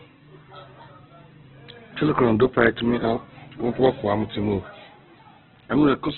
sele mien pai ye fa and sele co ken iya fagha, mdou, sele con undou fe timi yan keme to bo fou amu timi mo